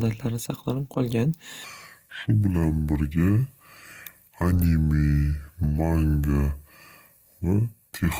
odatlari saqlanib qolgan shu bilan birga anime, manga va